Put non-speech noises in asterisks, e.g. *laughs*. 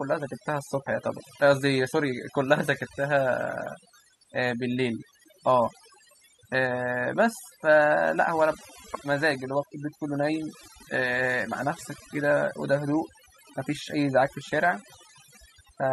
كلها ذاكرتها الصبح يعتبر آه، قصدي سوري كلها *laughs* ذاكرتها آه بالليل اه آه بس فلا هو انا مزاج اللي هو البيت كله نايم آه مع نفسك كده وده هدوء مفيش اي ازعاج في الشارع